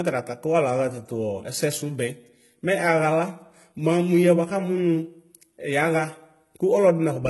matala kakʋ alʋ axa tatʋ ɛsɛsʋbɛ mɛ axala ma mʋ yɛ bʋakamʋ nʋ ɛyaxa kʋ ɔlɔdi nafɔ